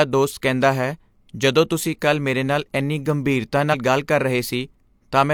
ਦੋਸਤ ਕਹਿੰਦਾ ਹੈ, ਜਦੋਂ ਤੁਸੀਂ ਕੱਲ੍ਹ ਮੇਰੇ ਨਾਲ ਇੰਨੀ ਗੰਭੀਰਤਾ ਨਾਲ ਗੱਲ ਕਰ ਰਹੇ ਸੀ ਤਾਂ ਮੈਂ